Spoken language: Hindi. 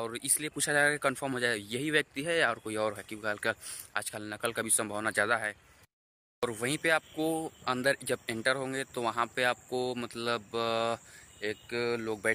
और इसलिए पूछा जाएगा कंफर्म हो जाए यही व्यक्ति है या और कोई और है क्योंकि आजकल आजकल नकल का भी संभावना ज़्यादा है और वहीं पे आपको अंदर जब एंटर होंगे तो वहाँ पे आपको मतलब एक लोग